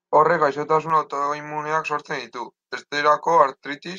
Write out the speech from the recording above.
Horrek gaixotasun autoimmuneak sortzen ditu, esterako artritis